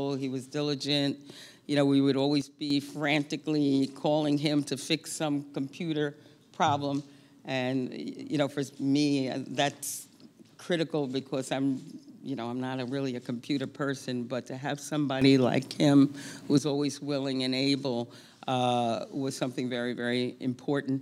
he was diligent. You know, we would always be frantically calling him to fix some computer problem. And, you know, for me, that's critical because I'm, you know, I'm not a really a computer person, but to have somebody like him who was always willing and able uh, was something very, very important.